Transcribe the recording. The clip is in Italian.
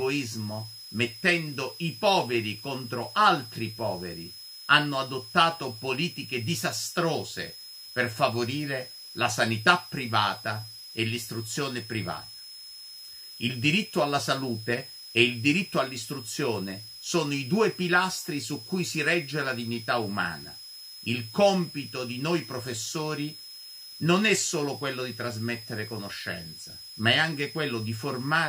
l'egoismo mettendo i poveri contro altri poveri, hanno adottato politiche disastrose per favorire la sanità privata e l'istruzione privata. Il diritto alla salute e il diritto all'istruzione sono i due pilastri su cui si regge la dignità umana. Il compito di noi professori è non è solo quello di trasmettere conoscenza, ma è anche quello di formare